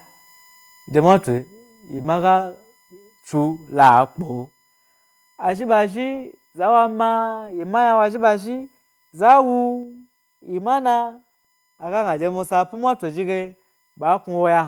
de mwato emma ga tsu la kpeo azhi ɓa zhi za wa ma emma yni wa zhi ɓa zhi za wu emma na a ga gna dye musa pi mwato zhige ɓa knu wo ya